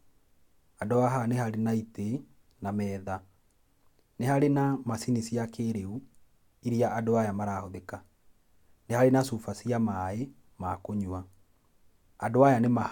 handũ haha nĩ harĩ na itĩ na metha nĩ harĩ na macini cia kĩrĩu iria andũ aya marahũthĩka. Nĩ harĩ na cuba cia maaĩ ma kũnyua andũ aya nĩ